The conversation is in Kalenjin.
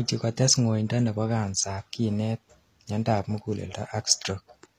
kotes ngoindo nebo cancer ab kinet, miandap muguleldo ak stroke